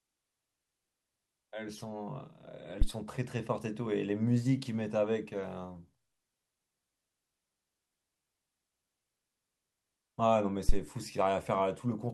Elles sont... euh, Elles sont très, très fortes et tout. Et les musiques qu'ils mettent avec. euh, Ah, non, mais c'est fou ce qu'il arrive à faire. euh, Tout le contenu